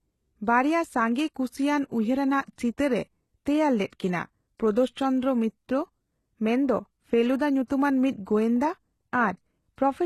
ᱵᱟᱨᱭᱟ ᱥᱟᱸᱜᱮ ᱠᱩᱥᱤᱭᱟᱱ ᱩᱭᱦᱟᱹᱨᱟᱱᱟᱜ ᱪᱤᱛᱟᱹᱨᱼᱮ ᱛᱮᱭᱟᱨ ᱞᱮᱫ ᱠᱤᱱᱟ ᱼᱯᱨᱚᱫᱳᱥ ᱪᱚᱱᱫᱨᱚ ᱢᱤᱛᱛᱨᱚ, ᱢᱮᱱᱫᱚ ᱯᱷᱮᱞᱩᱫᱟ ᱧᱩᱛᱩᱢᱟᱱ ᱢᱤᱫ ᱜᱚᱸᱭᱫᱟ ᱟᱨ ᱯᱨᱚᱯᱷᱮᱥᱟᱨ